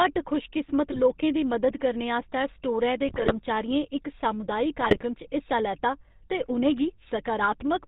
घट्ट खुशकिस्मत लोकें दी मदद करने आस्तै स्टोरै दे कर्मचारियें इक सामुदाई कार्यक्रम च हिस्सा लैता ते उ'नें गी सकारात्मक